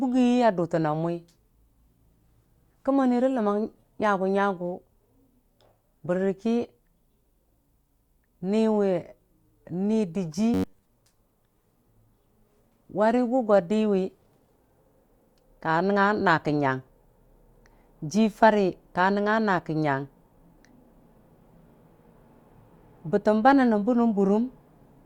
bukgi a dʊtən mwi kə mən nuiro ləmmang nyagu nyagʊ bərki niwe n'nidɨjɨɨ warə gu go dəwi ka nəngnga nakə nyang jirarə ka nongnfa nakə nyang bətəm ba nong nəm bənəm bʊwe rəni